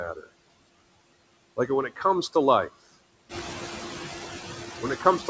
matter? Like when it comes to life, when it comes to